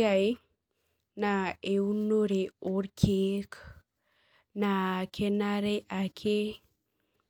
naa eunore oorkier naa kenare ake